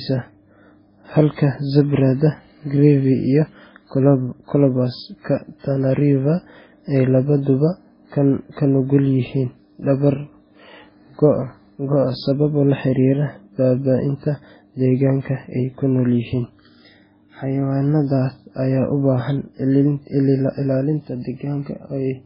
halka zebra-da Grevy iyo Colobus-ka Tana Kenya waxay leedahay xayawaano badan oo qurux badan, laakiin qaar ka mid ah ayaa wajahaya khatar daran oo dabar go’ ah sababo la xiriira ugaarsiga sharci darrada ah, baabi’inta deegaanka, iyo isbeddelka cimilada. Xayawaanada halista ugu jira waxaa ka mid ah Hirola, oo ah antelope si xad dhaaf ah u yaraanaya; Mountain Bongo, oo ah nooc kale oo antelope ah oo ku nool buuraleyda dhexe; iyo giraafada Rothschild, oo tiradeedu hoos ugu dhacday si aad u weyn. Sidoo kale, maroodiga Afrika ayaa si joogto ah loogu ugaarsadaa fool-maroodigiisa, halka zebra-da Grevy iyo Colobus-ka Tana River ay labaduba ku nugul yihiin dabar go’ sababo la xiriira baabi’inta deegaanka ay ku nool yihiin. Xayawaanadan ayaa u baahan ilaalin degdeg ah